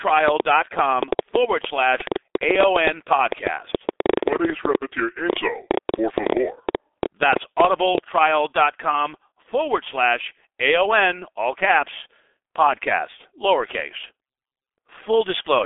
audibletrial.com forward slash AON Podcast. Puedes repetir eso, por favor. That's audibletrial.com forward slash AON, all caps, podcast, lowercase. Full disclosure